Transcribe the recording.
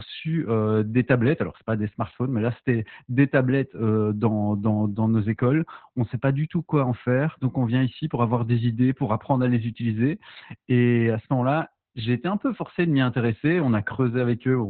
reçu euh, des tablettes. Alors, c'est pas des smartphones, mais là, c'était des tablettes euh, dans, dans, nos écoles. On ne sait pas du tout quoi en faire. Donc, on vient ici pour avoir des idées, pour apprendre à les utiliser. Et à ce moment-là, j'ai été un peu forcé de m'y intéresser. On a creusé avec eux.